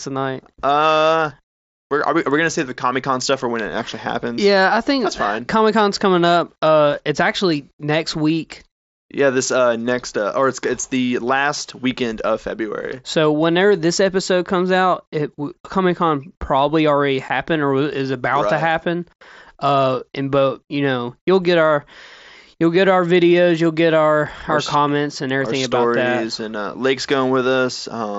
tonight? Uh, we're, are we, are we gonna save the Comic Con stuff or when it actually happens? Yeah, I think that's fine. Comic Con's coming up. Uh, it's actually next week. Yeah, this uh next uh, or it's it's the last weekend of February. So whenever this episode comes out, it Comic Con probably already happened or is about right. to happen. Uh, and but you know you'll get our you'll get our videos, you'll get our our, our comments and everything our about that. And uh, Lake's going with us.